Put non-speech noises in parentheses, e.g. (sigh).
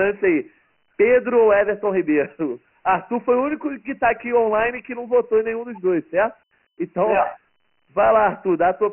aí. Pedro ou Everton Ribeiro? (laughs) Arthur foi o único que está aqui online que não votou em nenhum dos dois, certo? Então, vai lá, Arthur, dá a tua